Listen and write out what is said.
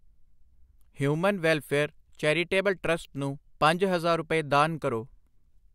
human welfare charitable trust ਨੂੰ ਪੰਜ ਹਜ਼ਾਰ ਰੁਪਏ ਦਾਨ ਕਰੋ